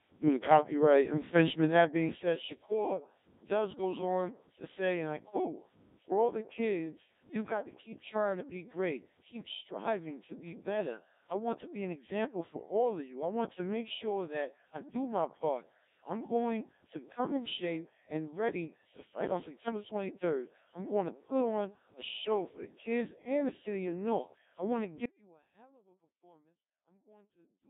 due to copyright infringement. That being said, Shakur does goes on to say, and I quote, for all the kids, you have got to keep trying to be great keep striving to be better. I want to be an example for all of you. I want to make sure that I do my part. I'm going to come in shape and ready to fight on September 23rd. I'm going to put on a show for the kids and the city of Newark. I want to give